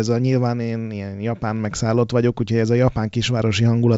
ez a, nyilván én ilyen japán megszállott vagyok, úgyhogy ez a japán kisvárosi hangulata